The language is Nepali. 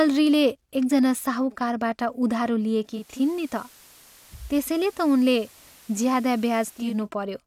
कमलरीले एकजना साहुकारबाट उधारो लिएकी थिइन् नि त। त्यसैले त उनले ज्यादा ब्याज तिर्नुपऱ्यो।